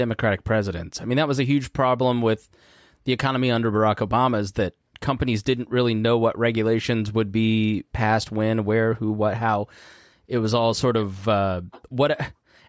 Democratic presidents. I mean, that was a huge problem with the economy under Barack Obama is that companies didn't really know what regulations would be passed when, where, who, what, how. It was all sort of uh, what.